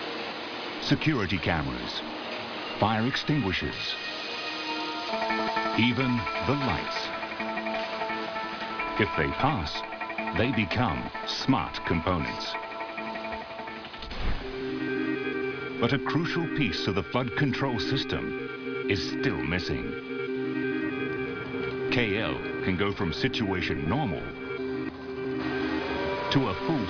Security cameras, fire extinguishers, even the lights. If they pass, they become smart components. But a crucial piece of the flood control system is still missing. KL can go from situation normal to a full